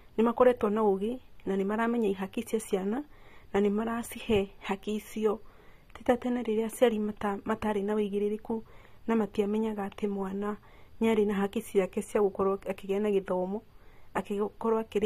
nĩ makoretwo na ũgĩ na nĩ maramenya haki cia ciana na nĩmaracihe haki icio, tĩ ta tene rĩrĩa aciari matĩarĩ na ũigĩrĩrĩku na matiamenyaga atĩ mwana nĩ arĩ na haki ciake ciagũkorwo akĩgĩa na gĩthomo, agĩkorwo akĩrĩa